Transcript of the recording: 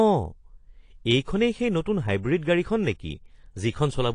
অঁ! এইখনেই সেই নতুন হাইব্ৰিড গাড়ীখন নেকি যিখন